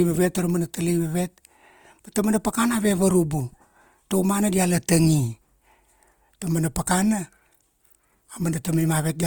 vevet, taraman talai vevet, ma tauamana pakana ave varubu. Taumana dia la tangi. Taumana pakana aumana tamai mavet